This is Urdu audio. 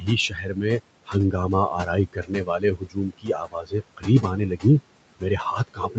ہی شہر میں ہنگامہ آرائی کرنے والے ہجوم کی آوازیں قریب آنے لگیں میرے ہاتھ کانپنے